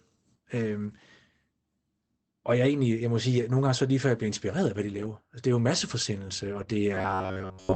Øh, og jeg egentlig, jeg må sige, at nogle gange så lige før jeg bliver inspireret af, hvad de laver. Altså, det er jo masseforsendelse, og det er at prøve at